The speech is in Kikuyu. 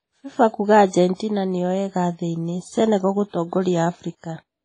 Fifa kuga Argentina nĩo ega thĩ-inĩ, Senegal gũtongoria Afrika.